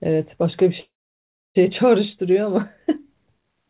Evet başka bir şey çağrıştırıyor ama.